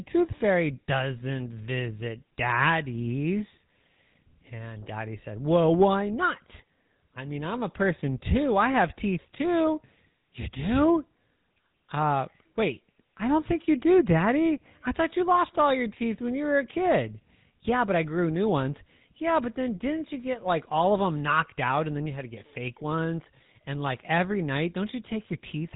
tooth fairy doesn't visit daddies. And daddy said, Well, why not? I mean, I'm a person too. I have teeth too. You do? Uh, wait, I don't think you do, daddy. I thought you lost all your teeth when you were a kid. Yeah, but I grew new ones. Yeah, but then didn't you get like all of them knocked out and then you had to get fake ones? And like every night, don't you take your teeth